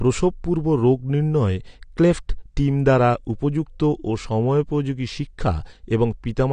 প্রসবপূর্ব রোগ নির্ণয় cleft team দ্বারা উপযুক্ত ও সময়োপযোগী শিক্ষা এবং পিতামাতার